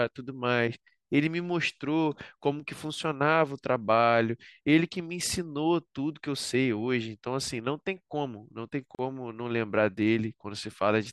tudo mais. Ele me mostrou como que funcionava o trabalho, ele que me ensinou tudo que eu sei hoje. Então, assim, não tem como, não tem como não lembrar dele quando se fala de